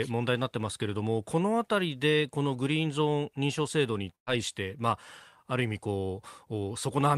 問題になってますけれども、はい、このあたりでこのグリーンゾーン認証制度に対して、まあ、ある意味こう、そこの